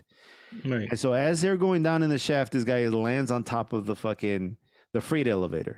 Right. And so as they're going down in the shaft, this guy lands on top of the fucking the freight elevator.